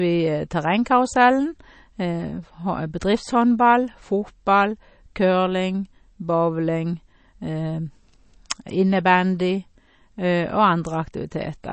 vi Terrengkarusellen, f hå bedriftshåndball, fotball, curling, bowling, innebandy, og andre aktiviteter.